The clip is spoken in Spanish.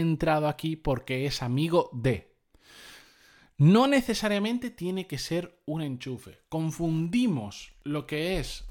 entrado aquí porque es amigo de. No necesariamente tiene que ser un enchufe. Confundimos lo que es